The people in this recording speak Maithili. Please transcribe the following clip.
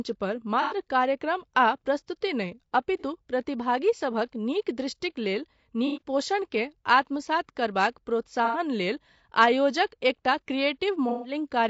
मञ्चपर, मात्र कार्यक्रम आ प्रस्तुति नहि, अपितु प्रतिभागीसभक नीक दृष्टिक लेल नीक पोषणकेँ आत्मसात करबाक प्रोत्साहन लेल आयोजक एकटा क्रिएटिव मॉडलिङ्ग